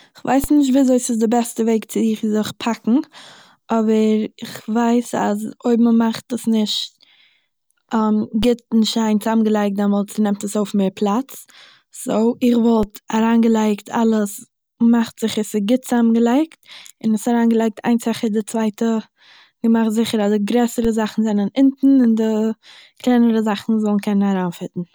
כ'ווייס נישט וויאזוי ס'איז די בעסטע וועג צו רופן זיך פאקן, אבער איך ווייס אז אויב מ'מאכט עס נישט גוט און שיין צוזאמגעלייגט, דעמאלטס נעמט עס אויף מער פלאץ, סו, איך וואלט אריינגעלייגט אלעס מאכט זיך עס איז גוט צוזאמגעלייגט און עס אריינגעלייגט איינס העכער די צווייטע געמאכט זיכער אז גרעסערע זאכן זענען אונטן און די קלענערע זאכן זאלן קענען אריינפיטן